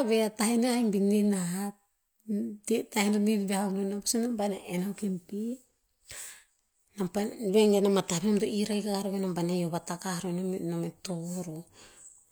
eh, tah enn ahik beh nihn hat. tah enn to nihn viah akuh non, nom pa'eh sunn noh, paena enn akuk en pih. Nom paena, vegen mah tah penom to irr ahik akah roh kenom paena yiyo vatakah nom a tovuh ro.